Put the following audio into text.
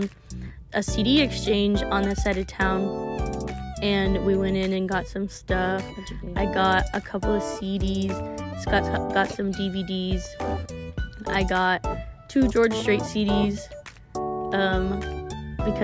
a CD exchange on this side of town and we went in and got some stuff. I got a couple of CDs. Scott got some DVDs. I got two George Strait CDs um, because